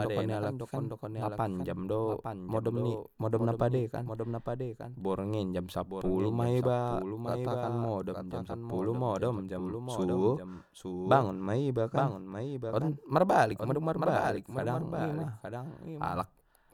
padena kan dokon-dokon ni alak i kan lapan jom do modom ni modom na pade kanborngin jam sapulu ma iba katakan modom jam sapulu modom jam subuh bangun ma iba on marbalik madung marbalik kadang ima